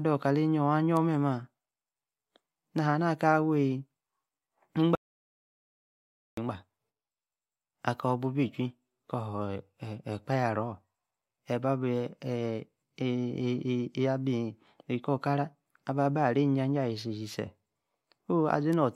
ador ka-lane-nor, ayior-memmee-aa, nat haa-naaa ka, wiey igba-ate egba akor, ibu bi-ichui, kor heeh ekpyari-oor, eba-bi, eka-ekara, aba-aray-íja-jay ayíe-sísí-ee. oh. azi,